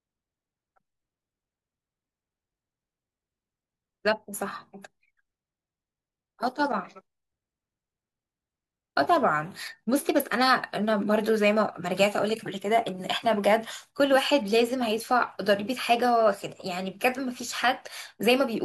بالظبط صح اه طبعا اه طبعا بصي بس انا انا برضو زي ما ما رجعت اقول لك قبل كده ان احنا بجد كل واحد لازم هيدفع ضريبه حاجه هو واخدها يعني بجد ما فيش حد زي ما بيقولوا